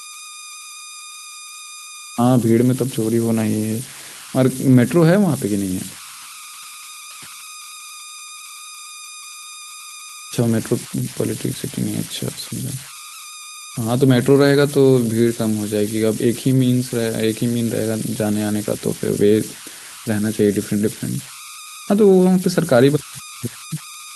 हाँ भीड़ में तब चोरी होना ही है और मेट्रो है वहाँ पे कि नहीं है अच्छा मेट्रो पॉलिटिक सिटी नहीं है, अच्छा समझा हाँ तो मेट्रो रहेगा तो भीड़ कम हो जाएगी अब एक ही मीन्स रहे एक ही मीन रहेगा जाने आने का तो फिर वे रहना चाहिए डिफरेंट डिफरेंट हाँ तो वो वहाँ पे सरकारी बस